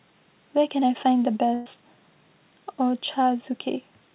where can I find the best Ochazuke